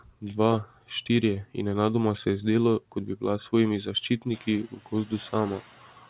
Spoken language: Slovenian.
dva, štirje, in nenadoma se je zdelo, kot bi bila s svojimi zaščitniki v gozdu sama.